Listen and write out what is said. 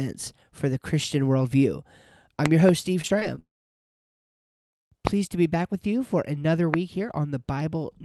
defense for the Christian worldview. I'm your host, Steve Schramm. Pleased to be back with you for another week here on the Bible